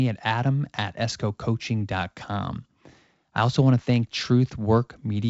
me at adam at escocoaching.com. I also want to thank Truth Work Media